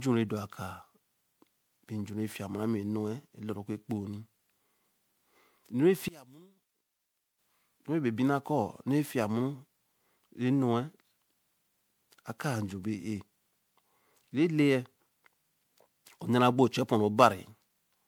kāa bi ju re fiya more mib ē nn̄o Ō kur kpo, enu re fiya more tima be bai nna kōo ēnure fiya moru e mo wen kāa ju be ē, re leya, Ō nne ra gbo